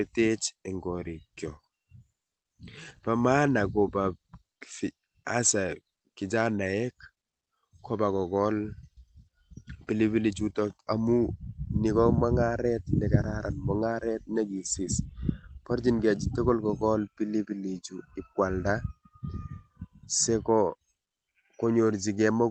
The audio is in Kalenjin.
netoretech eng' gorik kyo. Ba maana kobo [sc] hasa kichanaek koba kogol pilipili chutok amu ni ko mung'aret ne kararan, mung'aret ne kisis. Borchingei chi tugul kogol pilipilichu ibkwalda sigo konyorchigei